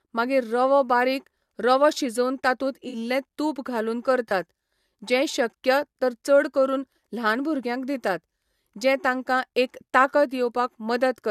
मागीर रवो बारीक रवो शिजोवन तातूंत इल्लें तूप घालून करतात, जें शक्य तर चड करून ल्हान भुरग्यांक दितात, जें तांकां एक ताकत येवपाक मदत